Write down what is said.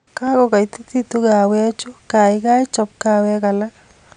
Kagogaitititu kaawekchu gaigai chop kaawek alak